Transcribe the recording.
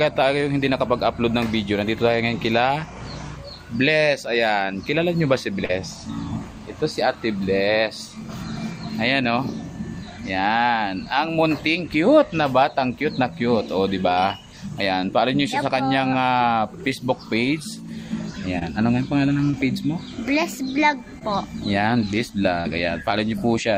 tayo hindi nakapag-upload ng video. Nandito tayo ngayon kila Bless. Ayan, kilala nyo ba si Bless? Ito si Ate Bless. Ayan o. Oh. Ayan. Ang munting cute na batang cute na cute. O, oh, di ba? Ayan, paarin nyo siya sa oh. kanyang uh, Facebook page yan. Ano nga yung pangalan ng page mo? Bless Vlog po. Yan, Bless Vlog. Ayan, follow nyo po siya.